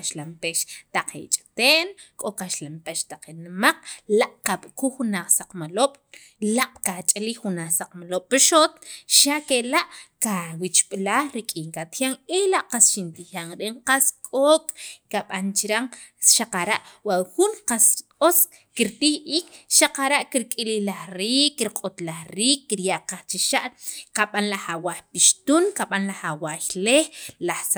kaxlanpex taq ch'ite'n k'o kaxlanpex taq nemaq laaq' kab'ukuj jun asaqmaloob' laaq' kach'ilij jun asaqmaloob' pi xoot xa' kela' kawichb'ilaj rik'in katijan ela' qas xintijan re'en qas k'ok' kab'an chiran xaqara' wa jun qas otz kirtij iik xaqara' kirk'ilij laj riik kirq'ut laj riik, kirya' qaj chixa'l kab'an laj awaay pixtun, kab'an laj awaay leej laj